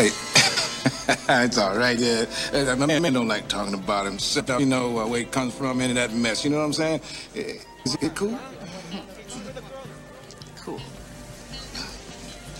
Hey. it's all right. Yeah, my man don't like talking about himself. You know uh, where he comes from, any of that mess. You know what I'm saying? Eh, is it cool? cool.